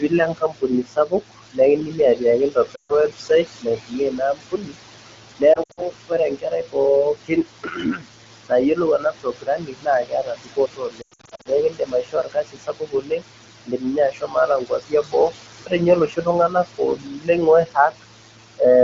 piilo. enkampuni sapuk naa ekindi atiaki intobira website naitumia ina ampuni neeku ore enkerai pookin nayiolou ena programming naa keeta dupoto oleng amu ekindim aishoo dupoto orkasii sidai oleng indim ashomo ata inkuapi eboo ore ninye iloshi tung'anak oiihak